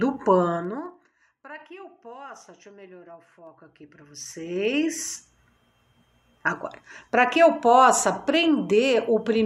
do pano, para que eu possa, deixa eu melhorar o foco aqui para vocês. Agora, para que eu possa prender o